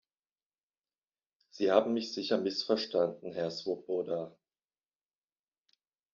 Sie haben mich sicher missverstanden, Herr Swoboda.